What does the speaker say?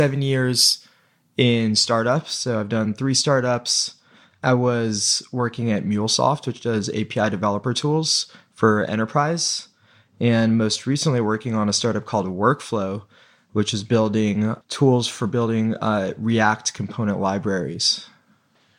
seven years in startups. So I've done three startups. I was working at MuleSoft, which does API developer tools for enterprise. And most recently, working on a startup called Workflow, which is building tools for building uh, React component libraries.